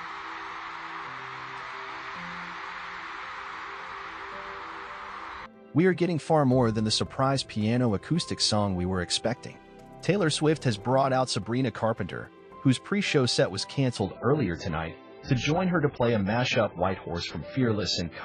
We are getting far more than the surprise piano acoustic song we were expecting. Taylor Swift has brought out Sabrina Carpenter, whose pre-show set was canceled earlier tonight, to join her to play a mashup White Horse from Fearless and